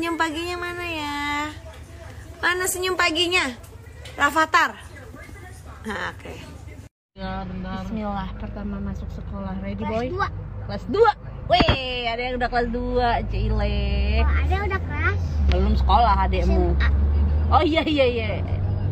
paginya mana ya? Mana senyum paginya? Rafathar. Nah, oke. Okay. Benar, benar. Bismillah pertama masuk sekolah. Ready kelas boy? Dua. Kelas 2. Weh, ada yang udah kelas 2, Cile. Oh, ada yang udah kelas. Belum sekolah adekmu. Oh iya iya iya.